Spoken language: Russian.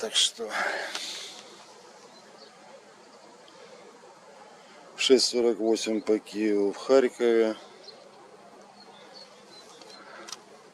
так что... 6.48 по Киеву в Харькове.